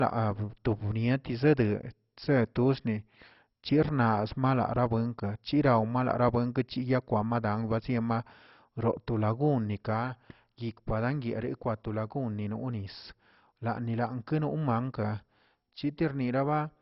obtumiete dii zedeꞌ tsee toz ni chixnazə alara buenklə chilaw enarabuenkə chiyakwa madan keewə yema, o to lagunni ga padienyarii a to lagunni no nis, yani lankə umanka, chitirniraba